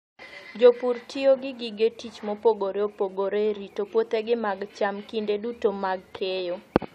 Jopur tiyo gi gige tich mopogore opogore e rito puothegi mag cham kinde duto mag keyo.